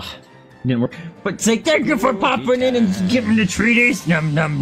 didn't work. But say thank you for popping in and giving the treaties. Num, num,